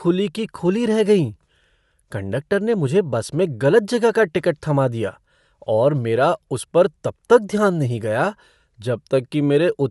खुली की खुली रह गईं! कंडक्टर ने मुझे बस में गलत जगह का टिकट थमा दिया, और मेरा उस पर तब तक ध्यान नहीं गया जब तक कि मेरे